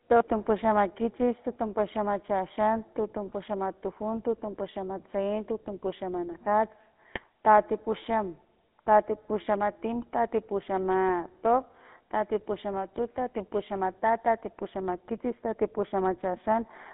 to- tutumpaxamkitsis tutumpaxamachaxan, tutumpuxamatujun, tutumpuxamatsayan tutumpuxamanajats, tatipuxam, tatipuxamati, tatipuxamato, tatipuxamatut, tatipuxamatat, tatipuxamakitsis, tatapuxamachaxan,